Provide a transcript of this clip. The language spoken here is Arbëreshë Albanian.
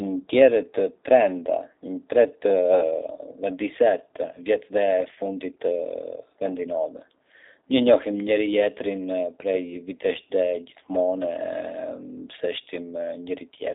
një tjetër trenta, një i tretë ventisette vjet dhe i fundit ventinove. Ne e njohim njëri-tjetrin prej vitesh dhe gjithmonë e mbështesim njëri-tjetrin.